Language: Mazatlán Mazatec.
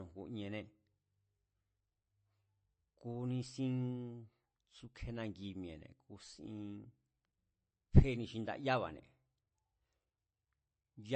ngu ienné kúnísín tsú kjenangi mi̱e̱ne̱, kúsin féni xi ndayába̱ne̱,